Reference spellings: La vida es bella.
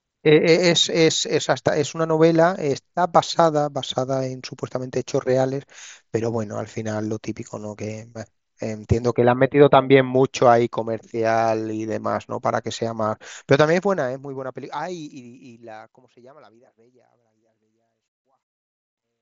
e- e- es, es, es hasta, es una novela, está basada, basada en supuestamente hechos reales, pero bueno, al final lo típico, ¿no? Que eh, entiendo que le han metido también mucho ahí comercial y demás, ¿no? Para que sea más. Pero también es buena, es muy buena película. Ah, y, y- y la, ¿cómo se llama? La vida es bella. ah, La vida es bella es guau. eh,